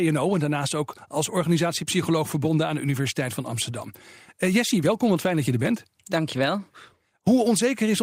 TNO en daarnaast ook als organisatiepsycholoog verbonden aan de Universiteit van Amsterdam. Uh, Jessie, welkom, wat fijn dat je er bent. Dankjewel. Hoe onzeker is